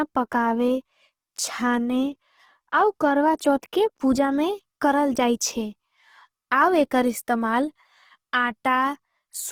पकावे छाने आउ करवा चोथ। के पूजा में करल जाईछे आउ एकर इस्तमाल आटा।